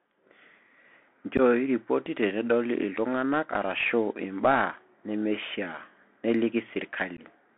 Nchoi ripoti tenidol iltung'anak arashu imbaa nemishaa, niliki sirkali